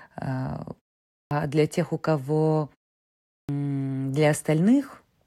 А, а для тех, у кого для остальных